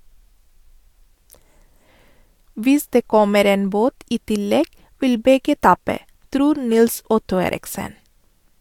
- Hvis det kommer en båt i tillegg, vil begge tape, tror Nils-Otto Eriksen.